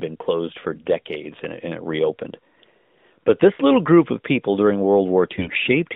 been closed for decades and it, and it reopened. But this little group of people during World War II shaped